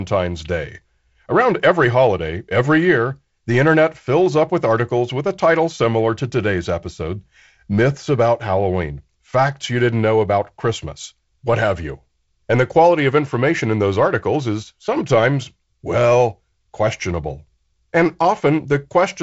Valentine's Day. Around every holiday, every year, the internet fills up with articles with a title similar to today's episode Myths about Halloween, Facts You Didn't Know About Christmas, what have you. And the quality of information in those articles is sometimes, well, questionable. And often the questions